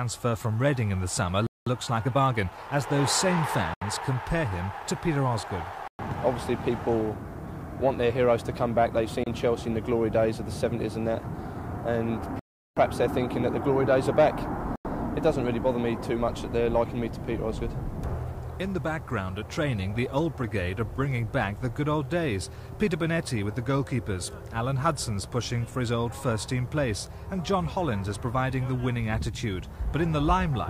transfer from Reading in the summer looks like a bargain, as those same fans compare him to Peter Osgood. Obviously, people want their heroes to come back. They've seen Chelsea in the glory days of the 70s and that, and perhaps they're thinking that the glory days are back. It doesn't really bother me too much that they're liking me to Peter Osgood. In the background at training, the old brigade are bringing back the good old days. Peter Bonetti with the goalkeepers, Alan Hudson's pushing for his old first team place, and John Hollins is providing the winning attitude. But in the limelight,